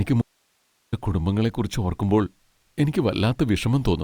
കുടുംബങ്ങളെ കുറിച്ച് ഓർക്കുമ്പോൾ എനിക്ക് വല്ലാത്ത വിഷമം തോന്നും.